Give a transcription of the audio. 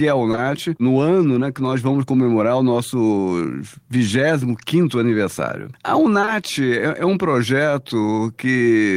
é a UNAT, no ano né, que nós vamos comemorar o nosso 25 aniversário. A UNAT é, é um projeto que